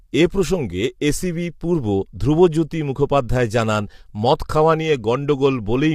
এ প্রসঙ্গে এসিপি পূর্ব ধ্রুবজ্যোতি মুখোপাধ্যায় জানান, “মদ খাওয়া নিয়ে গন্ডগোল বলেই